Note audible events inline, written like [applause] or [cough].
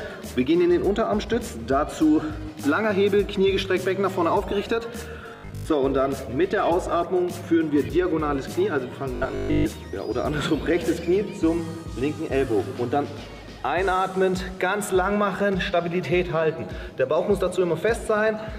wir gehen in den Unterarmstütz, dazu langer Hebel, Knie gestreckt, Becken nach vorne aufgerichtet. So, und dann mit der Ausatmung führen wir diagonales Knie, also wir fangen lang linkes ja, oder andersrum [laughs] rechtes Knie zum linken Ellbogen. Und dann einatmend ganz lang machen, Stabilität halten. Der Bauch muss dazu immer fest sein.